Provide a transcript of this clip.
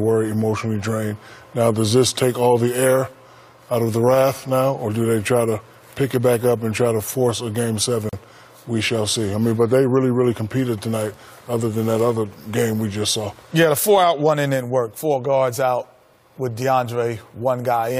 were emotionally drained. Now, does this take all the air out of the wrath now, or do they try to – pick it back up and try to force a game seven, we shall see. I mean, but they really, really competed tonight, other than that other game we just saw. Yeah, the four out, one in didn't work. Four guards out with DeAndre, one guy